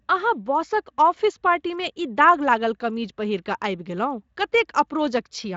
अहाँ बॉसक ऑफिस पार्टीमे ई दाग लागल कमीज पहिरि कऽ आबि गेलहुँ, कतेक अपरोजक छी